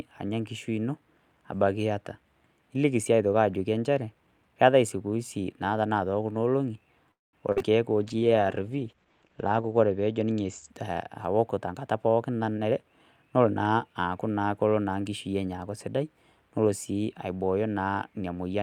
anya enkishui ino,, ebaiki iata. Niliki sii aitoki njere, keatai naa sikuisi naa tekuna olong'i, ilkeek oji ARV, laaku kore peejo ninye eok tenkata pooki nanare, nelo naa aaku kelo naa enkishui enye aaku sidai, pelo sii aibooyo ina moyian